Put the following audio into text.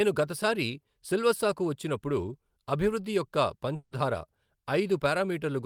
నేను గతసారి సిల్వస్సాకు వచ్చినప్పుడు అభివృద్ధి యొక్క పంచధార ఐదు పారామీటర్లు